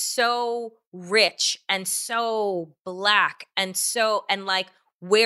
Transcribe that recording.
so rich and so black and so and like where